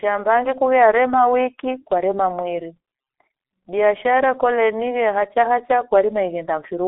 Ishamba ndikwia harema wiki kwarema mweri. Biashara kole nighe hacha hacha kwairime nighenda mfiru